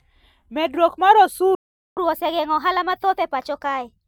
Medruok mar osuru osegeng`o ohala mathoth e pacho kae